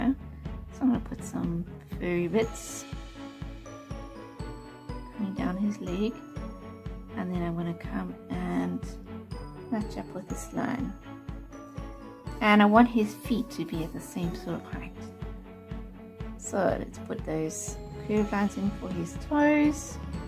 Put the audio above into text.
so I'm going to put some furry bits coming down his leg and then I'm going to come and match up with this line and I want his feet to be at the same sort of height so let's put those fur lines in for his toes